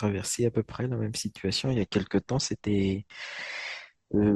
traverser à peu près la même situation. Il y a quelque temps, c'était euh,